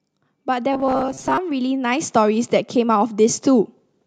but there were some really nice stories that came off this too